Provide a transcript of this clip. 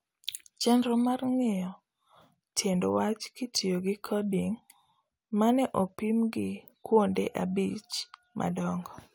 Chenro mar ng'iyo tiend wach kitiyo gi coding ma ne opimi gi kuonde abich madongo